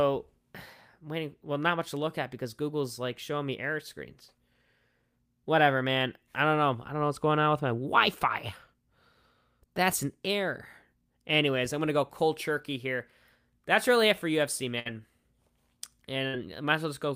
I'm waiting well not much to look at because google's like showing me error screens whatever man i don't know i don't know what's going on with my wi-fi that's an error anyways i'm gonna go cold turkey here that's really it for ufc man and I might as well just go